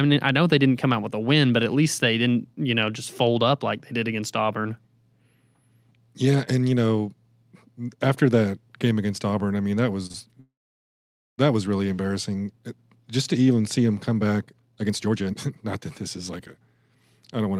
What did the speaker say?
mean, I know they didn't come out with a win, but at least they didn't, you know, just fold up like they did against Auburn. Yeah, and you know, after that game against Auburn, I mean, that was that was really embarrassing. Just to even see them come back against Georgia, and not that this is like a, I don't want